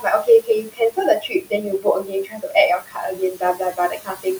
like okay okay you cancel the trip then you book again try to add your card again blah blah blah that kind of thing